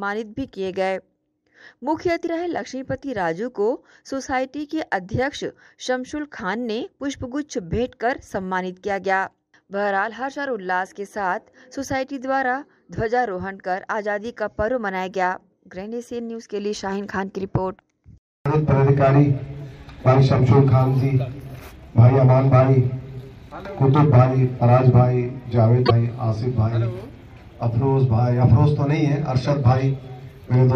भी किए गए मुख्य अतिथि रहे लक्ष्मीपति राजू को सोसाइटी के अध्यक्ष शमशुल खान ने पुष्पगुच्छ भेंट कर सम्मानित किया गया बहरहाल हर्ष और उल्लास के साथ सोसाइटी द्वारा ध्वजारोहण कर आज़ादी का पर्व मनाया गया ग्रैंड एशियन न्यूज के लिए शाहिन खान की रिपोर्ट पदाधिकारी भाई शमशुल खान जी भाई अमान भाई कुतुब भाई फराज भाई जावेद भाई आसिफ भाई अफरोज भाई अफरोज तो नहीं है अरशद भाई मेरे